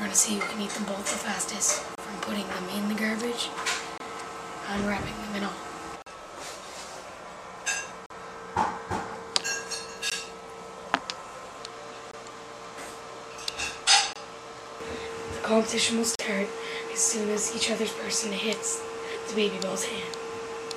gonna see who can eat them both the fastest from putting them in the garbage, unwrapping them and all. competition will start as soon as each other's person hits the baby doll's hand.